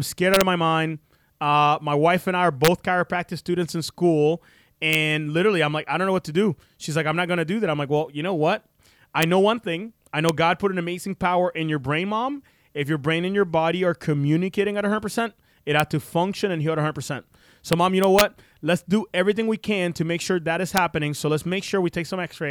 scared out of my mind. Uh, my wife and I are both chiropractic students in school. And literally, I'm like, I don't know what to do. She's like, I'm not going to do that. I'm like, well, you know what? I know one thing. I know God put an amazing power in your brain, mom. If your brain and your body are communicating at 100%, it had to function and heal at 100%. So, mom, you know what? Let's do everything we can to make sure that is happening. So, let's make sure we take some x